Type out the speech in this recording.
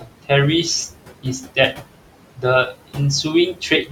tariffs is that the ensuing trade